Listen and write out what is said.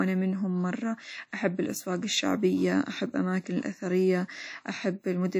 وأنا منهم مرة أحب الأسواق الشعبية، أحب الأماكن الأثرية، أحب المدن